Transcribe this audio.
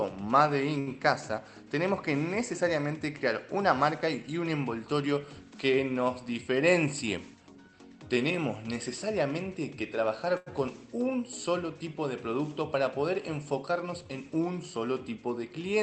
Made in Casa, tenemos que necesariamente crear una marca y un envoltorio que nos diferencie. Tenemos necesariamente que trabajar con un solo tipo de producto para poder enfocarnos en un solo tipo de